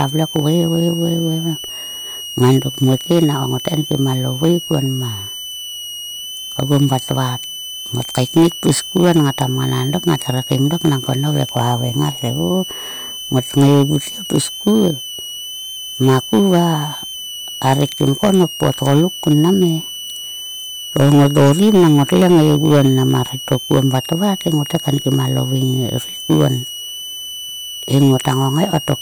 vei. vei. vei ngang dok mote. Nangko ngote kainkim alo vui kuo ma, oguom vatvat. Ngot kaeknik pis kuon, ngata re kmim dok nangko nove kua haveng ngar te o ngot ngaigu te pis ku, maku va a rek tim ko nop o tgo oim nang ngotle ngaiguon ma rek to kuom vatvat he ngot ngae enkim a lo vui ri kuon. He ngota ngongai kottok